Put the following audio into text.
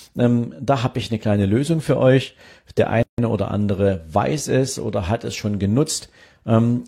Ähm, da habe ich eine kleine Lösung für euch. Der eine oder andere weiß es oder hat es schon genutzt. Ähm,